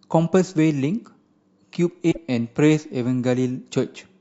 Compassvale Link Cube eight and Praise Evangelical Church